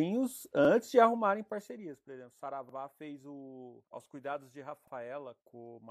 quadrinhos antes de arrumarem parcerias. Por exemplo, Saravá fez o Aos Cuidados de Rafaela com o